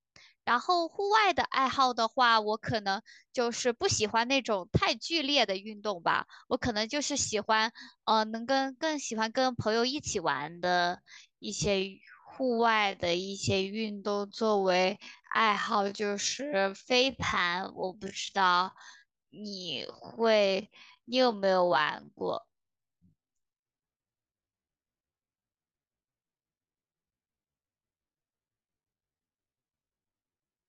然后户外的爱好的话，我可能就是不喜欢那种太剧烈的运动吧，我可能就是喜欢，呃，能跟更喜欢跟朋友一起玩的一些户外的一些运动作为爱好，就是飞盘。我不知道你会，你有没有玩过？